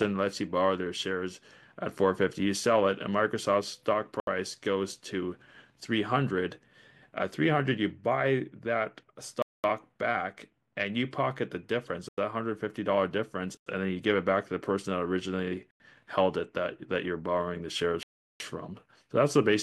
lets you borrow their shares at 450, you sell it, and Microsoft's stock price goes to 300. At 300, you buy that stock back and you pocket the difference, that $150 difference, and then you give it back to the person that originally held it that that you're borrowing the shares from. So that's the basic